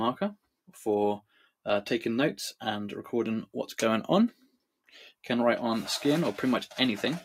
marker for uh, taking notes and recording what's going on. Can write on skin or pretty much anything.